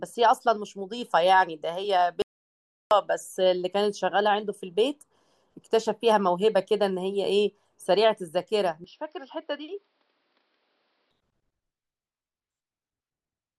بس هي اصلا مش مضيفة يعني ده هي بس اللي كانت شغالة عنده في البيت اكتشف فيها موهبة كده ان هي ايه سريعة الذاكرة مش فاكر الحتة دي